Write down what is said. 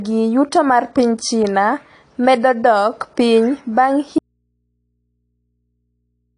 yuto mar piny China medo dok piny bang'